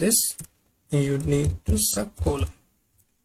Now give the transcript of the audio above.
this you need to the column